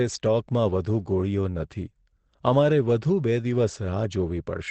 સ્ટોકમાં વધુ ગોળીઓ નથી. અમારે વધુ બે દિવસ રાહ જોવી પડશે.